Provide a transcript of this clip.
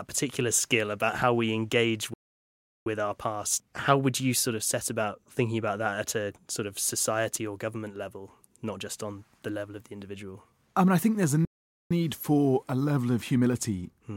particular skill about how we engage with our past, how would you sort of set about thinking about that at a sort of society or government level, not just on the level of the individual? I mean, I think there's a need for a level of humility hmm.